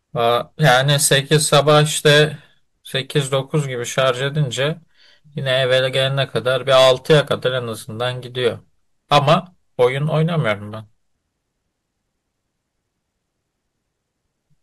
Va- yani 8 sabah işte sekiz dokuz gibi şarj edince yine eve gelene kadar bir altıya kadar en azından gidiyor. Ama oyun oynamıyorum ben.